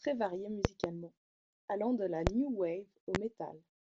très variées musicalement, allant de la new wave au metal.